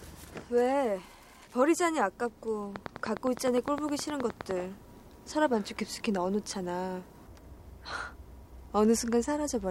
왜? 버리자니 아깝고 갖고 있자니 꼴보기 싫은 것들 서랍 안쪽 깊숙이 넣어놓잖아. 어느 순간 사라져버려.